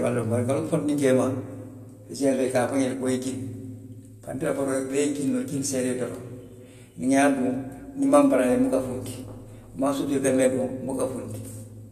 le domondiŋ, bari nfondinkeemaa. i ka a fo nňe le boyi jini. Te la pantaloŋolu bee mu jinoolu le ti. jiŋ seeree doroŋ. niŋ nŋa a duŋ. niŋ nmaŋ nbaraayee. nbuka funti. Nmaŋ sosiiri ferimee duŋ, nbuka funti.